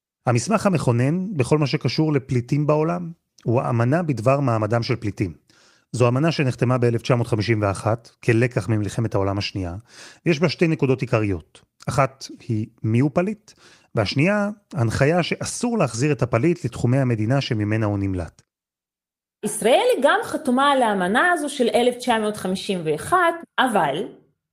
המסמך המכונן בכל מה שקשור לפליטים בעולם הוא האמנה בדבר מעמדם של פליטים. זו אמנה שנחתמה ב-1951 כלקח ממלחמת העולם השנייה, ויש בה שתי נקודות עיקריות. אחת היא מיהו פליט, והשנייה, הנחיה שאסור להחזיר את הפליט לתחומי המדינה שממנה הוא נמלט. ישראל היא גם חתומה על האמנה הזו של 1951, אבל